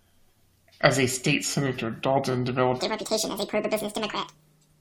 As a State Senator, Dalton developed a reputation as a pro-business Democrat.